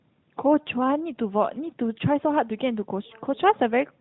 Kuo Chuan need to vote need to try so hard to get into Kuo~ Kuo Chuan is a very